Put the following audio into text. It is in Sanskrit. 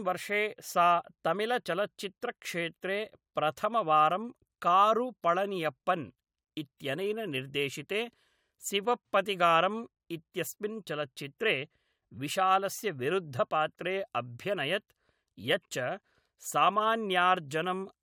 वर्षे सा तमिलचलच्चित्रक्षेत्रे प्रथमवारं कारु पळनियप्पन् इत्यनेन निर्देशिते सिवप्पगथिगारम् इत्यस्मिन् चलच्चित्रे विशालस्य विरुद्धपात्रे अभ्यनयत्, यच्च सामान्यार्जनम्